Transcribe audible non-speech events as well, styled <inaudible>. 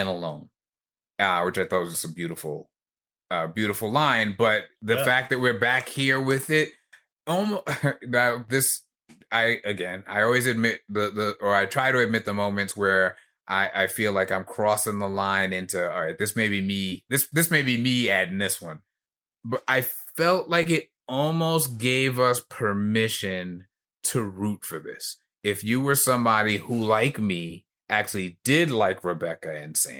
alone," uh, which I thought was just a beautiful, uh, beautiful line. But the yeah. fact that we're back here with it, um <laughs> now this, I again, I always admit the the, or I try to admit the moments where. I, I feel like I'm crossing the line into all right. This may be me. This this may be me adding this one, but I felt like it almost gave us permission to root for this. If you were somebody who, like me, actually did like Rebecca and